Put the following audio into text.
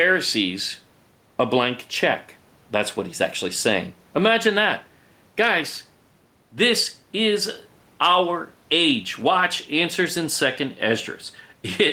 Pharisees a blank check. That's what he's actually saying. Imagine that. Guys, this is our age. Watch Answers in Second Esdras. It